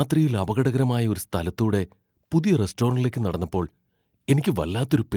രാത്രിയിൽ അപകടകരമായ ഒരു സ്ഥലത്തൂടെ പുതിയ റെസ്റ്റോറൻ്റിലേക്ക് നടന്നപ്പോൾ എനിക്ക് വല്ലാത്തൊരു